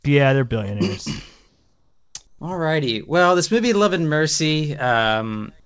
Yeah, they're billionaires. Alrighty. Well, this movie Love and Mercy um,